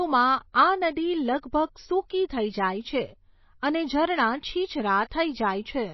ઋતુમાં આ નદી લગભગ સૂકી થઈ જાય છે અને ઝરણા છીછરા થઈ જાય છે.